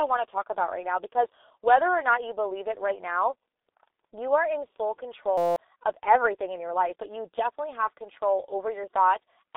want to talk about right now because whether or not you believe it right now, you are in full control of everything in your life, but you definitely have control over your thoughts